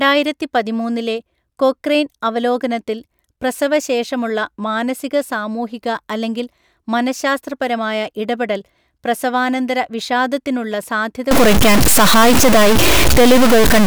രണ്ടായിരത്തിപതിമൂന്നിലെ Cochrane അവലോകനത്തിൽ, പ്രസവശേഷമുള്ള മാനസിക സാമൂഹിക അല്ലെങ്കിൽ മനഃശാസ്ത്രപരമായ ഇടപെടൽ പ്രസവാനന്തര വിഷാദത്തിനുള്ള സാധ്യത കുറയ്ക്കാൻ സഹായിച്ചതായി തെളിവുകൾ